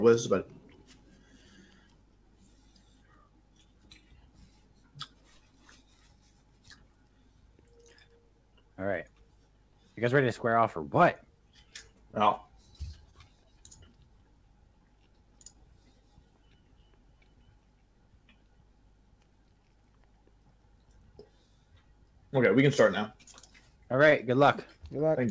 was, but. All right. You guys ready to square off or what? Oh. Okay, we can start now. All right. Good luck. Good luck. Thank